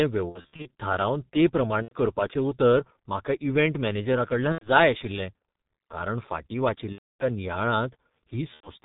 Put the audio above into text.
वेवस्थीत थारावन तेप्रमाणें करपाचें उतर म्हाका इव्हँट मॅनेजरााकडल्यान जाय आशिल्लें. कारण फाटीं वाचिल्ल्या एका नियाळांत ही संस्था